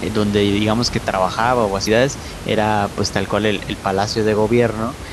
eh, donde digamos que trabajaba o hacía actividades, era pues tal cual el, el Palacio de Gobierno,